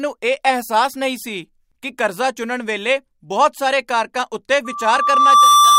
ਨੂੰ ਇਹ ਅਹਿਸਾਸ ਨਹੀਂ ਸੀ ਕਿ ਕਰਜ਼ਾ ਚੁਣਨ ਵੇਲੇ ਬਹੁਤ ਸਾਰੇ ਕਾਰਕਾਂ ਉੱਤੇ ਵਿਚਾਰ ਕਰਨਾ ਚਾਹੀਦਾ